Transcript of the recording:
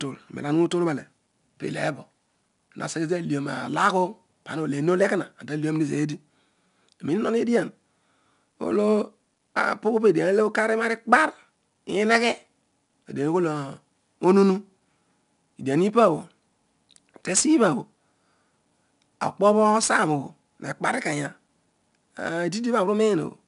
ootol ibha ana utol ubele piiebo antaseghe zodi aham alagh oti pa ana ole ena odo ekoha pana oleedi amine non ediah olo opo pe diein ole ikagh ikpar ineghe adien obho ughoi onunu edian ipabho tesi bha bho okpo bho osa moblo ine kpar ikeya ididi obho aani uru